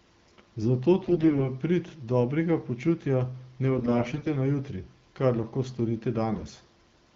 Zato tudi v prid dobrega počutja ne odlašajte na jutri, kar lahko storite danes.